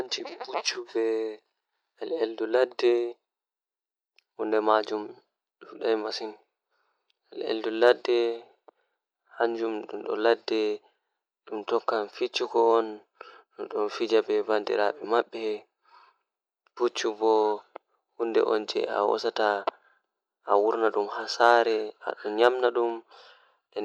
Taarihi ɗum belɗum ɗum boɗɗum bo masin History waawi hokkata moƴƴi e ɓe waɗtudee, ɓe waawataa faami noyiɗɗo e nder laawol. E ɗum woodi firtiimaaji moƴƴi ngam yeeyii laawol e soodun faa, hay ɓe waawataa ko aadee e ɓe waɗtude ngal noyiɗɗo. Ko tawa moƴƴi e history ngam